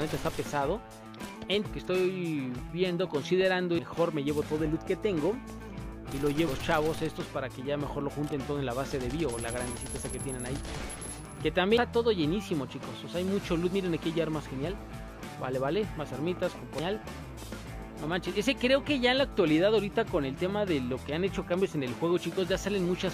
neta está pesado. Entonces lo que estoy viendo, considerando mejor me llevo todo el loot que tengo y lo llevo los chavos estos para que ya mejor lo junten todo en la base de bio, la grandecita esa que tienen ahí. Que también está todo llenísimo, chicos. O sea, hay mucho loot. Miren aquí hay armas, genial. Vale, vale. Más armitas, componentes, genial. No manches. Ese creo que ya en la actualidad, ahorita con el tema de lo que han hecho cambios en el juego, chicos, ya salen muchas